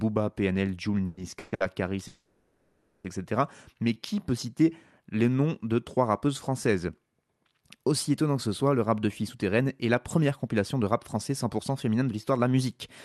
Booba, PNL, Jules, Niska, Caris, etc. Mais qui peut citer les noms de trois rappeuses françaises. Aussi étonnant que ce soit, le rap de filles souterraines est la première compilation de rap français 100% féminin de l'histoire de la musique.